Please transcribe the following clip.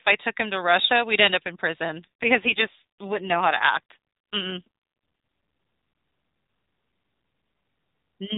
if I took him to Russia, we'd end up in prison because he just wouldn't know how to act. Mm-mm.